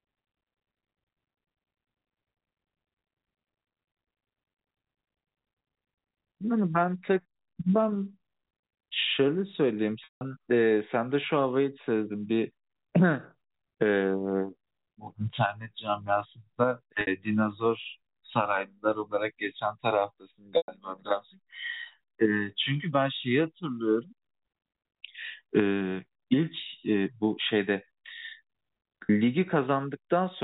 Yani ben tek ben şöyle söyleyeyim. Sen e, sen de şu havayı sezdim. Bir Ee, Bu internet camiasında e, dinozor saraylılar olarak geçen taraftasın galiba birazcık. E, çünkü ben şeyi hatırlıyorum. E, ilk e, bu şeyde Ligi kazandıktan